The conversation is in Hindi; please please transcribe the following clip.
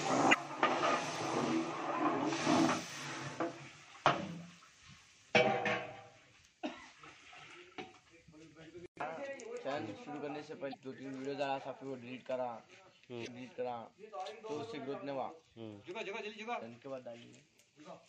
डाला शुरू करने से पहले दो तीन वीडियो डाला था फिर वो डिलीट करा हम्म। डिलीट करा तो उससे हम्म। ग्रोथ हाँ, नहीं हुआ टन बाद डाली